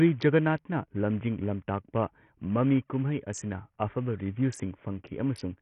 ꯖꯒꯟꯅꯥꯙꯅ ꯂꯝꯖꯤꯡ ꯂꯝꯇꯥꯛꯄ ꯃꯃꯤ ꯀꯨꯝꯍꯩ ꯑꯁꯤꯅ ꯑꯐꯕ ꯔꯤꯚ꯭ꯌꯨꯁꯤꯡ ꯐꯪꯈꯤ ꯑꯃꯁꯨꯡ